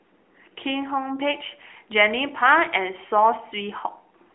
Kwek Hong Pitch Jernnine Pang and Saw Swee Hock